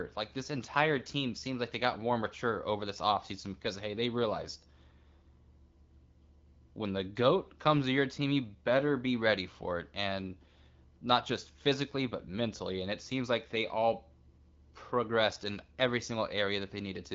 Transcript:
Like this entire team seems like they got more mature over this offseason because hey, they realized when the GOAT comes to your team, you better be ready for it. And not just physically, but mentally. And it seems like they all progressed in every single area that they needed to